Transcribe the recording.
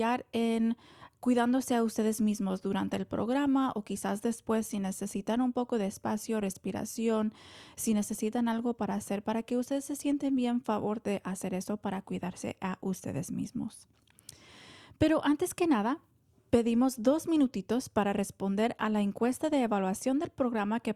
en cuidándose a ustedes mismos durante el programa o quizás después si necesitan un poco de espacio, respiración, si necesitan algo para hacer para que ustedes se sienten bien favor de hacer eso para cuidarse a ustedes mismos. Pero antes que nada, pedimos dos minutitos para responder a la encuesta de evaluación del programa que